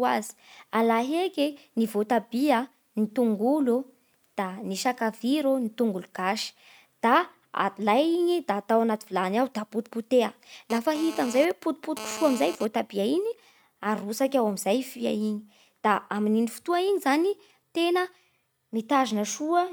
azy. Alay heky e ny voatabia, ny tongolo, da ny sakaviro, ny tongolo gasy da alay igny da atao anaty vilany ao da potipoteha. Lafa hita amin'izay hoe potipotiky soa amin'izay voatabia igny arotsaky ao amin'izay fia igny, da amin'iny fotoa igny zany tena mitazona soa